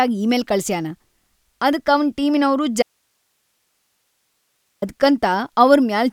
email ಕಳ್ಸ್ಯಾನ ಅದ್ಕ ಅವನ್‌ ಟೀಮಿನವ್ರು ಅದ್ಕಂತ ಅವ್ರ ಮ್ಯಾಲ್‌